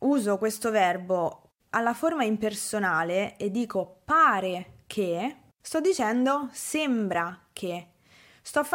uso questo verbo alla forma impersonale e dico pare che, sto dicendo sembra che, sto